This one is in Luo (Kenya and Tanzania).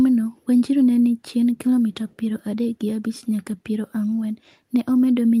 Piemno, Wanjiru ne ni chien kilomita piero adek gi abich nyaka piero ang'wen, ne omedo